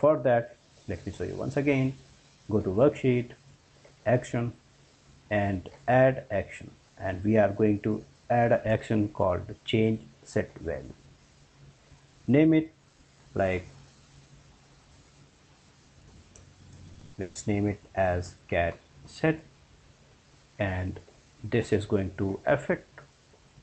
for that let me show you once again go to worksheet action and add action and we are going to add an action called change set value name it like let's name it as cat set and this is going to affect